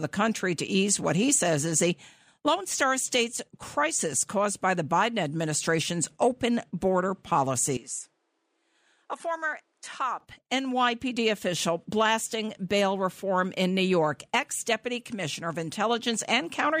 the country to ease what he says is a Lone Star State's crisis caused by the Biden administration's open border policies. A former top NYPD official blasting bail reform in New York, ex deputy commissioner of intelligence and